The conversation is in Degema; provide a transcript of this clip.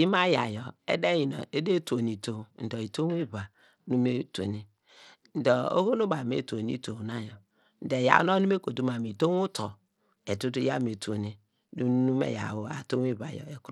imo aya yor ede tonne dor oho nu baw me tunne itow na yor de eyaw onu me kotu ma mu itow uto etutu yaw me tunne nu nu me yaw atow ivi yaw eyaw